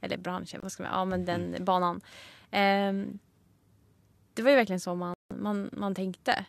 Eller branschen, vad ska man säga? Ja, men den mm. banan. Um, det var ju verkligen så man, man, man tänkte.